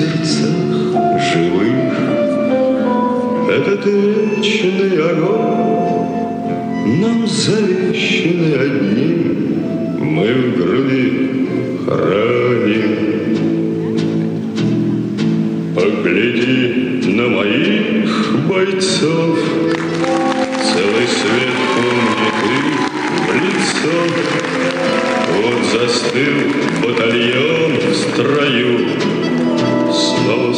сердцах живых. Этот вечный огонь Нам завещаны одним, Мы в груди храним Погляди на моих бойцов, Целый свет помнит их в лицо. Вот застыл батальон в строю, Снова